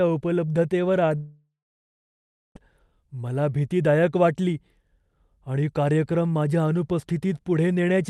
उपलब्धतेवर मला भीतीदायक वाटली आणि कार्यक्रम माझ्या अनुपस्थितीत पुढे नेण्याचे